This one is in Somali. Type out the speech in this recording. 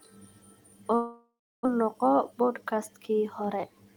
noqo podcast-kii hore